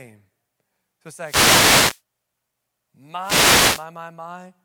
name. So it's like, my, my, my, my, my,